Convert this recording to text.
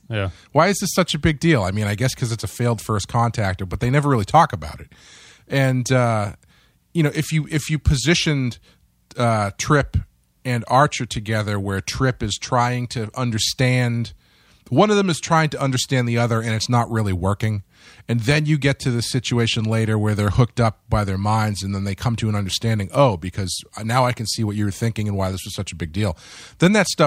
yeah. why is this such a big deal? I mean, I guess because it's a failed first contact, but they never really talk about it. And uh, you know, if you if you positioned uh, Trip and Archer together where Trip is trying to understand one of them is trying to understand the other and it's not really working. And then you get to the situation later where they're hooked up by their minds and then they come to an understanding, oh, because now I can see what you were thinking and why this was such a big deal. Then that